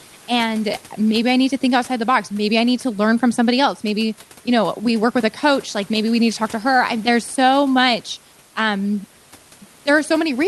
And maybe I need to think outside the box. Maybe I need to learn from somebody else. Maybe, you know, we work with a coach, like maybe we need to talk to her. I, there's so much, um, there are so many